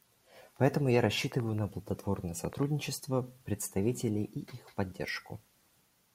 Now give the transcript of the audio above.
Поэтому я рассчитываю на плодотворное сотрудничество представителей и их поддержку.